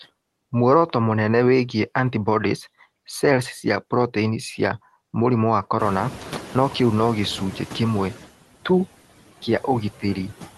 muoroto mũnene wĩgiĩ antibodies, (cells cia proteini cia mũrimũ wa corona) no kĩu no gĩcunjĩ kĩmwe tu kĩa ũgitĩri